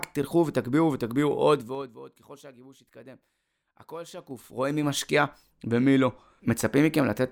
תלכו ותגביהו ותגביהו עוד ועוד ועוד ככל שהגיבוש יתקדם. הכל שקוף, רואים מי משקיע ומי לא. מצפים מכם לתת